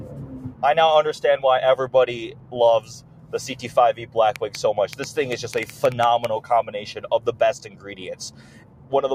I now understand why everybody loves the CT5V Blackwing so much. This thing is just a phenomenal combination of the best ingredients one of the